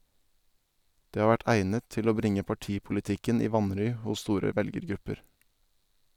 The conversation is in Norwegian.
Det har vært egnet til å bringe partipolitikken i vanry hos store velgergrupper.